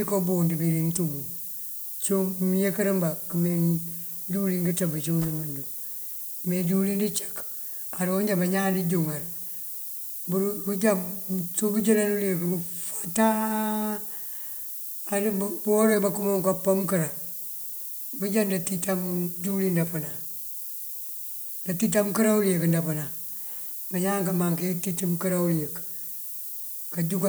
koo bundibí dí mëntum cíwun mëyikërimba këmee díwëlin ngëţëb cíwun dí mënţa dun. Me díwëlin dëcak aroojá bañaan ndënjúŋar bunjá mënţú bënjëlan uliyëk bufataa uwora bí bankëm bunk kampën mënkër bunjá ndatican díwëlin ndampënan. Ndantican mënkër uliyëk kampënan, bañaan kamaŋ keentica mënkëro uliyëk kanjúkan